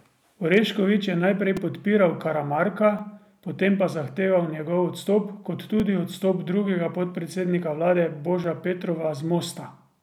Orešković je najprej podpiral Karamarka, potem pa zahteval njegov odstop kot tudi odstop drugega podpredsednika vlade Boža Petrova z Mosta.